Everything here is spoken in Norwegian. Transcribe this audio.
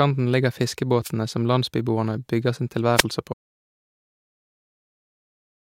sjøkanten ligger fiskebåtene som landsbyboerne bygger sin tilværelse